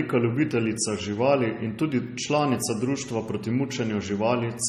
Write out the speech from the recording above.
velika ljubiteljica živali in tudi članica Društva proti mučenju živali